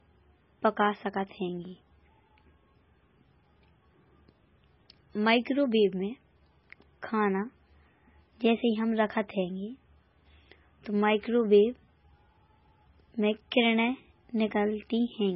पका सकत हैंगे। माइक्रोवेव में खाना जैसेई हम रखत हैंगे। तो माइक्रोवेव में किरणें निकलती